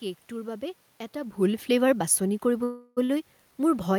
কে'কটোৰ বাবে এটা ভুল ফ্লেভাৰ বাছনি কৰিবলৈ মোৰ ভয়